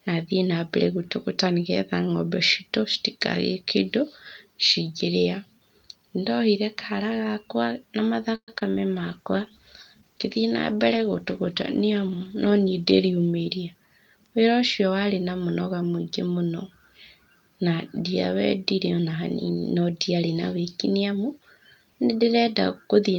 na thiĩ nambere gũtũgũta nĩgetha ng'ombe citũ citikage kĩndũ cingĩrĩa. Nĩ ndohire kara gakwa na mathakame makwa, ngĩthiĩ nambere gũtũgũta nĩ amu, no niĩ ndĩriumĩria. Wĩra ũcio warĩ na mũnoga mũingĩ mũno na ndiawendire o na hanini, no ndiarĩ na wĩki, nĩ amu nĩ ndĩrenda gũthiĩ